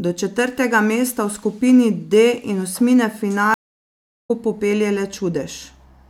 Do četrtega mesta v skupini D in osmine finala lahko popelje le čudež.